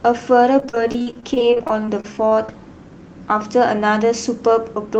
a further birdie came on the fourth after another superb